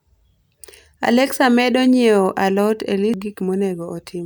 alexa medo nyiewo alot e list gik monego otim